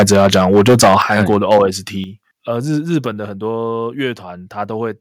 才哲要讲，我就找韩国的 OST。呃，日日本的很多乐团，他都会